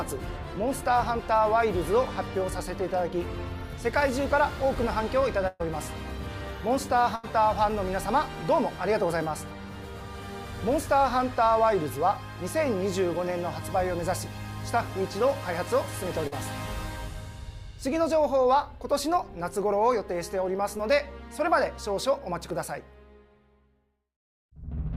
末モンスターハンターワイルズを発表させていただき世界中から多くの反響をいただいておりますモンスターハンターファンの皆様どうもありがとうございますモンスターハンターワイルズは2025年の発売を目指しスタッフ一同開発を進めております次の情報は今年の夏頃を予定しておりますのでそれまで少々お待ちください